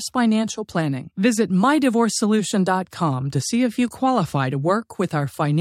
financial planning. Visit mydivorcesolution.com to see if you qualify to work with our